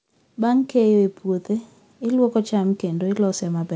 Bang' keyo e puothe, ilwoko cham kendo ilose maber.